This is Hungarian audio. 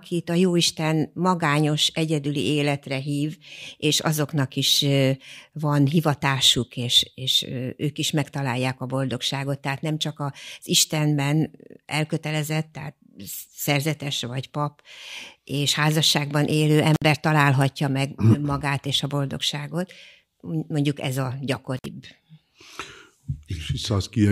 akit a Jóisten magányos, egyedüli életre hív, és azoknak is van hivatásuk, és, és ők is megtalálják a boldogságot. Tehát nem csak az Istenben elkötelezett, tehát szerzetes vagy pap, és házasságban élő ember találhatja meg magát és a boldogságot. Mondjuk ez a gyakoribb. És száz